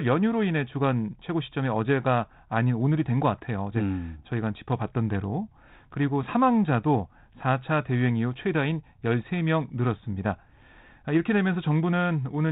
연휴로 인해 주간 최고 시점이 어제가 아닌 오늘이 된 것 같아요. 어제 음. 저희가 짚어봤던 대로. 그리고 사망자도 4차 대유행 이후 최다인 13명 늘었습니다. 아, 이렇게 되면서 정부는 오는